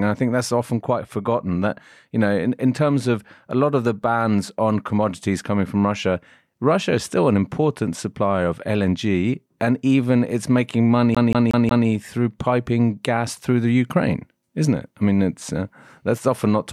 And I think that's often quite forgotten that you know, in, in terms of a lot of the bans on commodities coming from Russia, Russia is still an important supplier of LNG, and even it's making money through piping gas through the Ukraine, isn't it? I mean, it's uh, that's often not